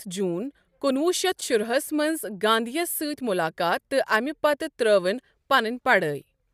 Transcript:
جون کُنوُہ شیتھ شُراہَس منٛز گاندھی یَس سۭتۍ مُلاقات تہٕ امہِ پتہٕ ترٲوٕنۍ پنٕنۍ پڑھٲے۔